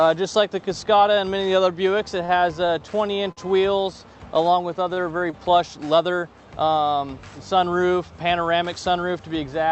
Uh, just like the Cascada and many of the other Buicks, it has 20-inch uh, wheels along with other very plush leather um, sunroof, panoramic sunroof to be exact.